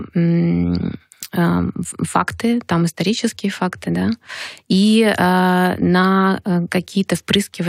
факты, там исторические факты, да, и а, э, на какие-то впрыскивания